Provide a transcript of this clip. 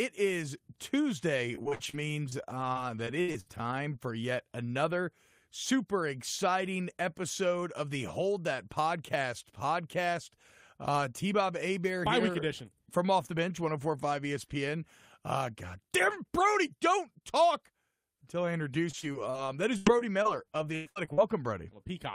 It is Tuesday, which means uh, that it is time for yet another super exciting episode of the Hold That Podcast podcast. Uh, T Bob A Bye here. week edition. From Off the Bench, 1045 ESPN. Uh, God damn, Brody, don't talk until I introduce you. Um, that is Brody Miller of The Athletic. Welcome, Brody. Well, Peacock,